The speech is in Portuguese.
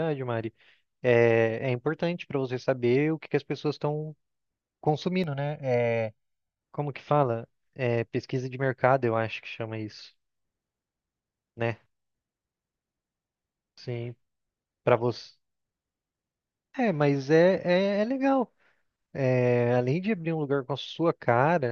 verdade, Mari. É, é importante para você saber o que que as pessoas estão consumindo, né? É, como que fala? É, pesquisa de mercado, eu acho que chama isso, né? Sim, para você. É, mas é, é, é legal. É, além de abrir um lugar com a sua cara,